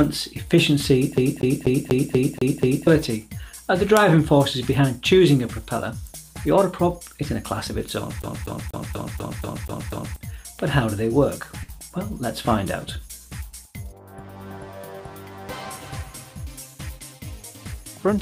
efficiency manoeuvrability are the driving forces behind choosing a propeller, the autoprop is in a class of its own. But how do they work? Well, let's find out. Brunton's